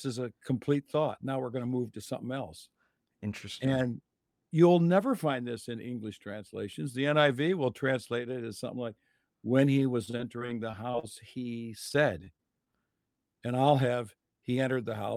is a complete thought. Now we're going to move to something else. Interesting. And you'll never find this in English translations. The NIV will translate it as something like, when he was entering the house, he said. And I'll have, he entered the house,